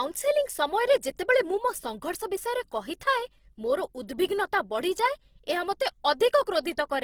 Counselling ସମୟରେ ଯେତେବେଳେ ମୁଁ ମୋ ସଙ୍ଘର୍ଷ ବିଷୟରେ କହିଥାଏ, ମୋର ଉଦ୍‌ବିଗ୍ନତା ବଢ଼ିଯାଏ। ଏହା ମୋତେ ଅଧିକ କ୍ରୋଧିତ